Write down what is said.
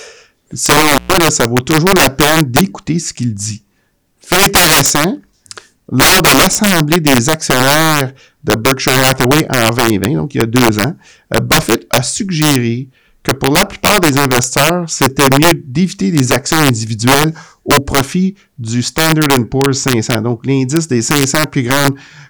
selon moi, ça vaut toujours la peine d'écouter ce qu'il dit. Fait intéressant, lors de l'Assemblée des actionnaires de Berkshire Hathaway en 2020, donc il y a deux ans, euh, Buffett a suggéré que pour la plupart des investisseurs, c'était mieux d'éviter les actions individuelles au profit du Standard Poor's 500, donc l'indice des 500 plus grandes